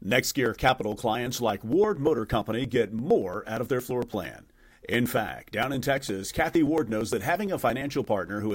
NextGear Capital clients like Ward Motor Company get more out of their floor plan. In fact, down in Texas, Kathy Ward knows that having a financial partner who